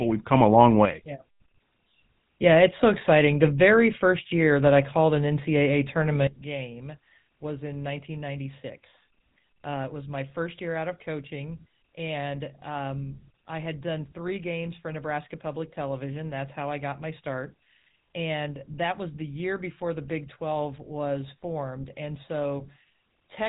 but we've come a long way. Yeah. Yeah, it's so exciting. The very first year that I called an NCAA tournament game was in 1996. Uh, it was my first year out of coaching, and um, I had done three games for Nebraska Public Television. That's how I got my start. And that was the year before the Big 12 was formed. And so